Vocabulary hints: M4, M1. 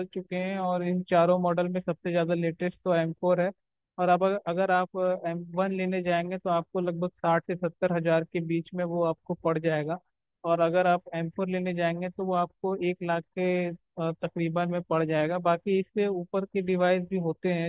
चुके हैं और इन चारों मॉडल में सबसे ज़्यादा लेटेस्ट तो एम फोर है और अब अगर अगर आप एम वन लेने जाएंगे तो आपको लगभग साठ से सत्तर हज़ार के बीच में वो आपको पड़ जाएगा और अगर आप एम फोर लेने जाएंगे तो वो आपको एक लाख के अ, तकरीबन में पड़ जाएगा बाकी इससे ऊपर के डिवाइस भी होते हैं